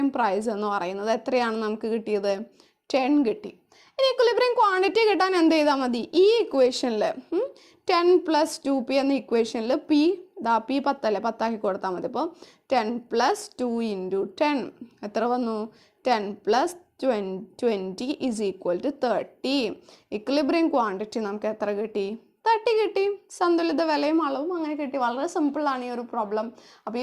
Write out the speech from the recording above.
price എന്ന് പറയുന്നത് എത്രയാണ് നമുക്ക് കിട്ടിയത് ടെൻ കിട്ടി ഇനി ഇക്വലിബ്രിയം ക്വാണ്ടിറ്റി കിട്ടാൻ എന്ത് ചെയ്താൽ മതി ഈ ഇക്വേഷനിൽ ടെൻ പ്ലസ് ടു പി എന്ന ഇക്വേഷനിൽ പി ഇതാ പി പത്തല്ലേ പത്താക്കി കൊടുത്താൽ മതി ഇപ്പോൾ ten plus two into ten എത്ര വന്നു ടെൻ പ്ലസ് ട്വൻ twenty is equal to thirty equilibrium quantity നമുക്ക് എത്ര കിട്ടി തട്ടി കിട്ടി സന്തുലിത വിലയും അളവും അങ്ങനെ കിട്ടി വളരെ സിമ്പിളാണ് ഈ ഒരു പ്രോബ്ലം അപ്പോൾ ഈ